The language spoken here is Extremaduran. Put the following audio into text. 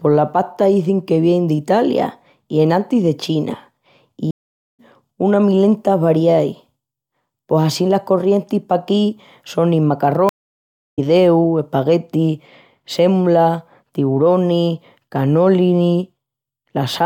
Pos la pasta izin que vien d'Italia i enantis de China i una milenta varieais. Pos assín las corrientis paquí sonin macarronis, fideus, espaguetis, sémula, tiburonis, canalonis,